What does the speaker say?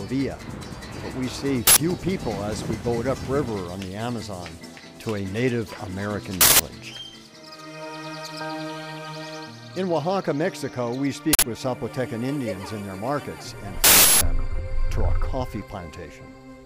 But we see few people as we boat upriver on the Amazon to a Native American village. In Oaxaca, Mexico, we speak with Zapotecan Indians in their markets and follow them to a coffee plantation